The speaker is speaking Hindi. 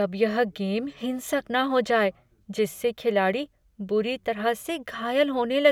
अब यह गेम हिंसक न हो जाए जिससे खिलाड़ी बुरी तरह से घायल होने